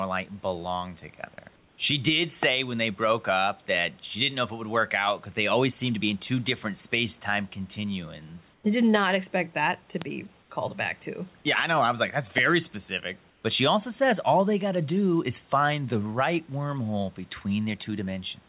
Lorelai belong together. She did say when they broke up that she didn't know if it would work out because they always seem to be in two different space time continuums. I did not expect that to be called back to. Yeah, I know. I was like, that's very specific. But she also says all they got to do is find the right wormhole between their two dimensions.